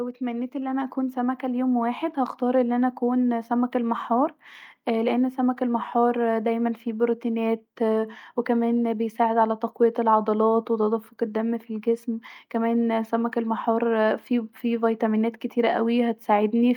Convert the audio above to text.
اتمنيت أن انا اكون سمكه ليوم واحد هختار أن انا اكون سمك المحار لأن دايما سمك المحار فيه بورتينات وكمان بيساعد علي تقويه العضلات وكمان تدفق الدم في الجسم كمان سمك المحار فيه ڤيتمينات كتيره اوي هتساعدني